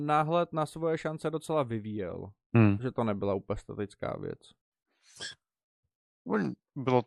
náhled na svoje šance docela vyvíjel. Mm. Že to nebyla úplně statická věc. Bylo